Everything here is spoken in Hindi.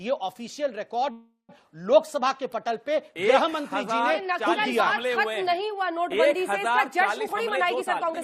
ये ऑफिशियल ऑफिशियल रिकॉर्ड लोकसभा के पटल पे गृह मंत्री जी ने खुद दिया नहीं हुआ नोटबंदी से इसका जश्न थोड़ी मनाएगी सर कांग्रेस